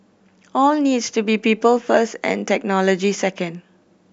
all needs to be people first and technology second